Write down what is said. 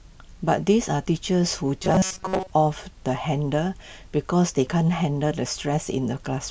but these are teachers who just go off the handle because they can't handle the stress in the classroom